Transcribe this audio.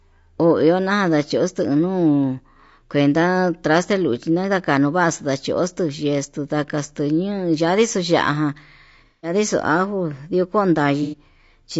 ho ihona ndachioxto nuu, kuenta traste luchi no'o ndakanu vax ndachoxto yextuu ka'a kaxtuñun yandixo ya'á ján yandixo ajó ndio kon ndayii